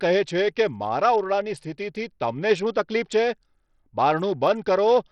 કહે છે કે, મારા ઓરડાની સ્થિતિથી તમને શું તકલીફ છે? બારણું બંધ કરો